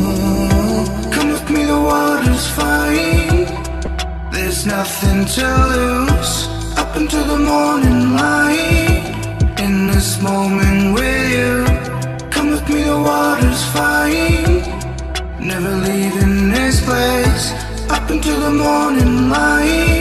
nothing to lose up into the morning light In this moment with you Come with me, the water's fine Never leaving this place Up into the morning light